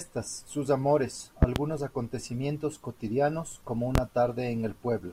fiestas, sus amores, algunos acontecimientos cotidianos como una tarde en el pueblo.